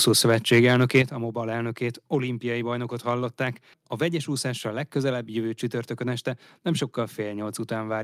Úszó Szövetség elnökét, a Mobal elnökét, olimpiai bajnokot hallották. A vegyes úszással legközelebb jövő csütörtökön este, nem sokkal fél nyolc után várjuk